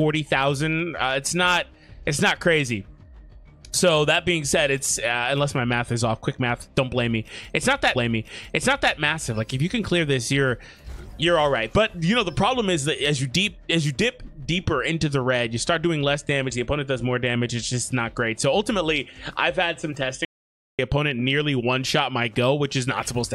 40,000? Uh, it's not it's not crazy. So that being said, it's uh, unless my math is off. Quick math, don't blame me. It's not that massive. Like if you can clear this, you're you're all right. But you know the problem is that as you deep as you dip deeper into the red, you start doing less damage. The opponent does more damage. It's just not great. So ultimately, I've had some testing opponent nearly one shot my go, which is not supposed to